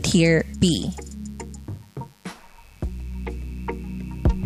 tier B.